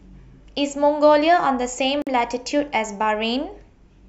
IS Mongolia on The same latitude as Bahrain